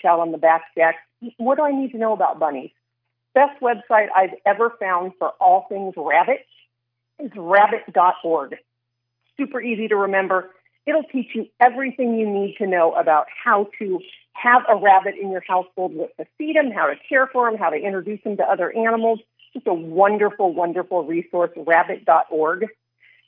out on the back deck. What do I need to know about bunnies? Best website I've ever found for all things rabbit is rabbit.org. Super easy to remember. It'll teach you everything you need to know about how to have a rabbit in your household, what to feed them, how to care for them, how to introduce them to other animals. Just a wonderful, wonderful resource, rabbit.org.